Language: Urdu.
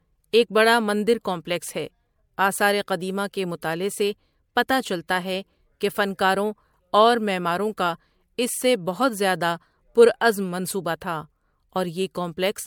ایک بڑا مندر کمپلیکس ہے، آثار قدیمہ کے مطالعے سے پتہ چلتا ہے کہ فنکاروں اور معماروں کا اس سے بہت زیادہ پر عزم منصوبہ تھا اور یہ کمپلیکس